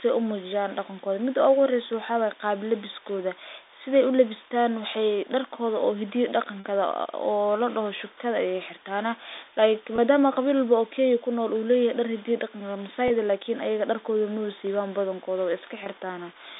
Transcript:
si ay umujiyan daqankoda, mida uguxoreyso waxa waye qaab labiskoda, sidhay ulabistan waxay darkoda oo hida iyo daqanka oo ladoxo shukada ayay xirtana, like madaamo qawi walbo oo kenya kunol uleyaxay dar hida iyo daqan, massayda lakin ayaga darkodha mawa siwan badankodaha ba, way iskaxirtana